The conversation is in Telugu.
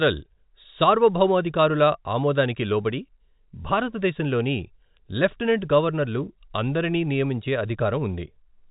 సార్వభౌమాధికారుల ఆమోదానికి లోబడి భారతదేశంలోని లెఫ్టినెంట్ గవర్నర్లు అందరిని నియమించే అధికారం ఉంది.